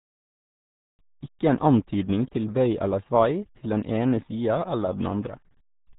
Ikke en antydning til bøy eller svai, til den ene sida eller den andre.